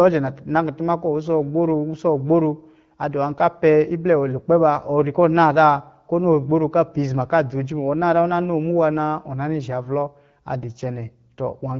ɔ jɛ na-na kutuma kɔ wusɔ gboro wusɔ gboro. A di nwa ka pɛ iblɛ ɔ di lukpɛ ba, ɔ ri kɔ naa zaa, kɔ nɔ gboro ka piizuma ka dzoo jimi, ɔ naa zaa, ɔ na noo muwa na, ɔ na ni zhavlɔɔ a di cɛnɛ. Tɔ nwā